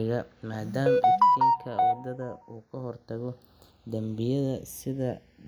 maadaama iftiinka waddada uu ka hortago dambiyada sida